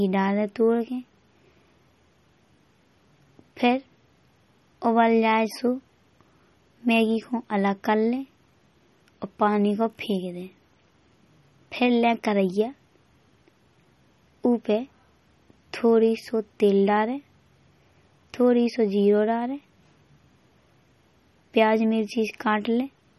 डारे। तोड़ के फिर उबाल जाए सो मैगी को अलग करले पानी को फेक दे। फिर लिहे करहैयाँ ऊपे थोड़ो सो तेल डारे थोड़ो। सो जीरा डारे प्याज मिर्ची काट ले